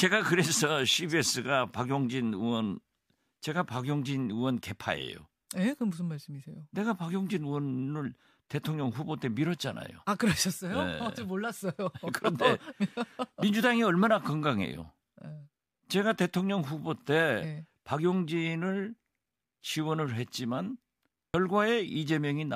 제가 그래서 CBS가 박용진 의원 제가 박용진 의원 개파예요. 예? 그럼 무슨 말씀이세요? 내가 박용진 의원을 대통령 후보 때 밀었잖아요. 아 그러셨어요? 네. 아, 몰랐어요. 그런데 민주당이 얼마나 건강해요. 예. 제가 대통령 후보 때 네. 박용진을 지원을 했지만 결과에 이재명이